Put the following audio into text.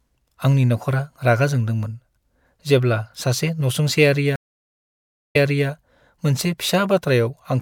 आंनि नखरा रागा जोंदोंमोन, जेब्ला सासे नसुंसेयारिआ मोनसे फिसा बाथ्रायाव